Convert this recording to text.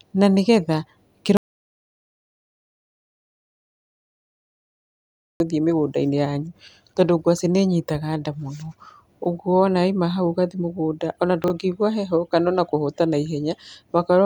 na nĩ getha kĩroko gũthiĩ mĩgũnda-inĩ yanyu, tondũ gwacĩ nĩ ĩyitaga nda mũno, ũguo wona waima hau ũgathiĩ mũgũnda, ona ndũngĩigwa heho kana ona kũhũta mũno, wakoragwo